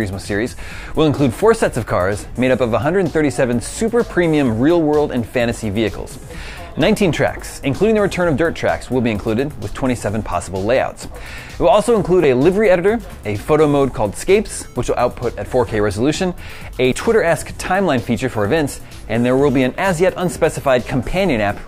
Turismo series, will include four sets of cars made up of 137 super premium real world and fantasy vehicles. 19 tracks, including the return of dirt tracks, will be included with 27 possible layouts. It will also include a livery editor, a photo mode called Scapes, which will output at 4K resolution, a Twitter-esque timeline feature for events, and there will be an as yet unspecified companion app